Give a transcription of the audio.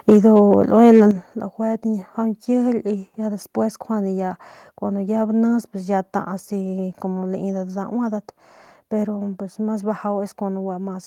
y ndu lajuet ñkijilat y ya despues kun ya banis ya ta asi ya lai dauadat mas bajau kun gua